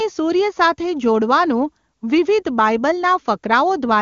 સૂર્ય સાથે જોડવાનું વિવિધ બાઈબલના ફકરાઓ દ્વારા